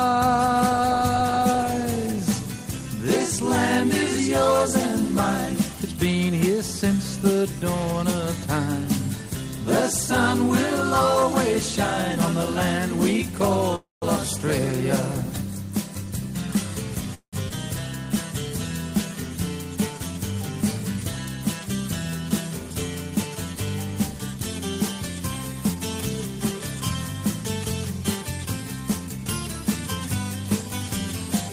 This land is yours and mine. It's been here since the dawn of time. The sun will always shine on the land Australia.